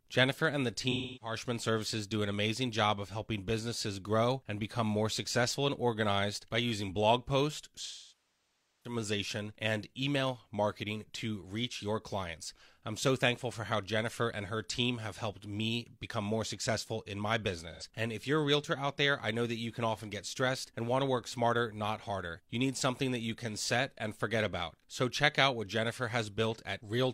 Jennifer and the team Harshman Services do an amazing job of helping businesses grow and become more successful and organized by using blog post, search optimization, and email marketing to reach your clients. I'm so thankful for how Jennifer and her team have helped me become more successful in my business. And if you're a realtor out there, I know that you can often get stressed and want to work smarter, not harder. You need something that you can set and forget about. So check out what Jennifer has built at